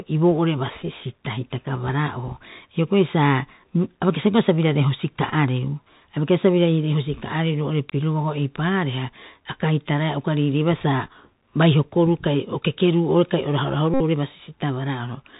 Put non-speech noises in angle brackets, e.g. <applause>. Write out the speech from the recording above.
iboou oo'ore basisita hitaka bara'oo. Hioko'i saa <hesitation> a bai kasibaa sa biraae hosika'areu roo'ore pirubago. Eipaareha, a kaitaraea a uka riiriiebaa sa bai hokoruu kai sa o kekeruu oo kai o rahorahoruu oo'ore basisita bara'oro,